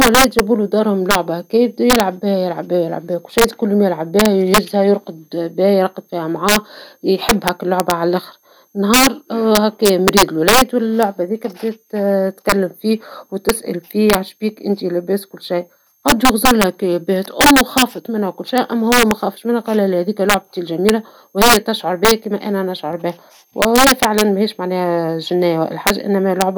أولاد جابولهم دارهم لعبة هكايا ،يلعب بيها يلعب بيها يلعب بيها وكل شي ، كل ميلعب بيها يهزها ويرقد بيها يرقد فيها معاه ، يحب هكا اللعبة علخر ، نهار هكايا مريقل وهكا ، واللعبة هذيكا ولات تكلم فيه وتسأل فيه ايش بيك أنت لاباس وكل شي ، قاعد يخزرلها هكايا ، أمو خافت منها أما هو مخافش منها قالها لا هذيكا لعبتي الجميلة وهي تشعر بيا كما أنا نشعر بيها ، وهي فعلا مش معناتها هذيك جنية أما